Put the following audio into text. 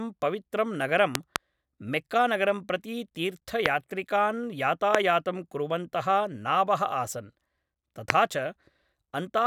पवित्रं नगरं मेक्कानगरं प्रति तीर्थयात्रिकान् यातायातं कुर्वन्तः नावः आसन्, तथा च